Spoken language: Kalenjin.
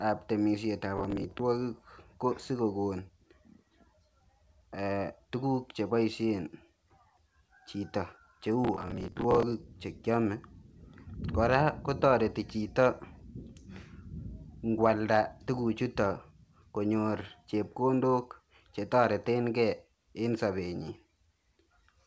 ab temisiet ab amitwagiik ko sigokoon eeh tuguuk che baisheen chitoo che uu amitwagiik chekyame kora kotaretiin chitoo ingoyalda tuguuk chutoon konyoor chepkondook che tareteen gei en sabenyiin.